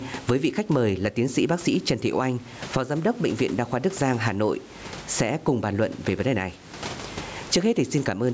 với vị khách mời là tiến sĩ bác sĩ Trần Thị Oanh, Phó Giám đốc Bệnh viện Đa khoa Đức Giang, Hà Nội, sẽ cùng bàn luận về vấn đề này. Trước hết thì xin cảm ơn